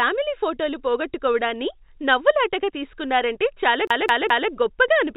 Family ఫోటోలు పోగొట్టుకోవడాన్ని, నవ్వులాటగా తీసుకున్నారంటే చాలా గొప్పగా అనిపించింది.